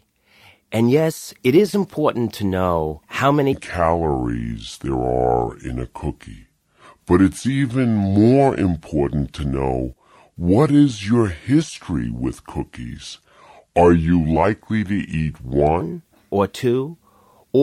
And yes, it is important to know how many calories there are in a cookie, but it's even more important to know what is your history with cookies. Are you likely to eat one or two,